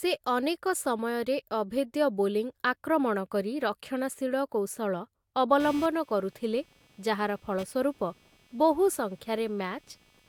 ସେ ଅନେକ ସମୟରେ ଅଭେଦ୍ୟ ବୋଲିଂ ଆକ୍ରମଣ କରି ରକ୍ଷଣଶୀଳ କୌଶଳ ଅବଲମ୍ବନ କରୁଥିଲେ, ଯାହାର ଫଳସ୍ୱରୂପ ବହୁ ସଂଖ୍ୟାରେ ମ୍ୟାଚ